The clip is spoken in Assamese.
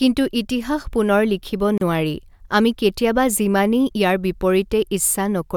কিন্তু ইতিহাস পুনৰ লিখিব নোৱাৰি, আমি কেতিয়াবা যিমানেই ইয়াৰ বিপৰীতে ইচ্ছা নকৰোঁ